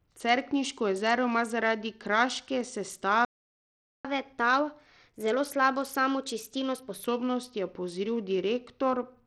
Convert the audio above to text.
Cerkniško jezero ima zaradi kraške sestave tal zelo slabo samočistilno sposobnost, je opozoril direktor